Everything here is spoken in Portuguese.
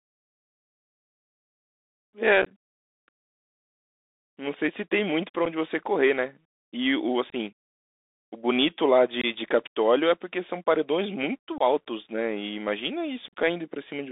É, não sei se tem muito para onde você correr, né? E o assim O bonito lá de, de Capitólio é porque são paredões muito altos, né? E imagina isso caindo pra cima de